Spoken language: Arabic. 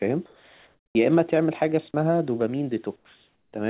فاهم يا اما تعمل حاجه اسمها دوبامين ديتوكس تمام